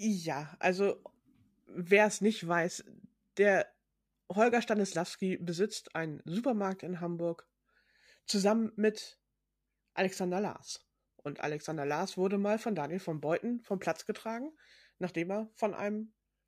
Ja, also wer es nicht weiß, der Holger Stanislawski besitzt einen Supermarkt in Hamburg zusammen mit Alexander Lars. Und Alexander Lars wurde mal von Daniel von Beuten vom Platz getragen, nachdem er von einem